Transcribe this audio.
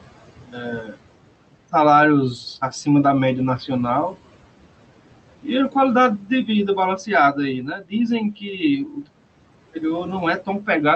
né? salários acima da média nacional e a qualidade de vida balanceada aí, né? Dizem que o exterior não é tão pegado